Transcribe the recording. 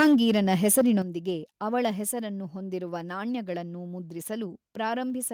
ಜಹಾಂಗೀರನ ಹೆಸರಿನೊಂದಿಗೆ ಅವಳ ಹೆಸರನ್ನು ಹೊಂದಿರುವ ನಾಣ್ಯಗಳನ್ನು ಮುದ್ರಿಸಲು ಪ್ರಾರಂಭಿಸಲಾಯಿತು.